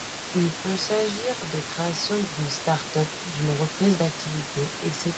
Il peut s'agir de création d'une Start Up, d'une reprise d'activité, etc.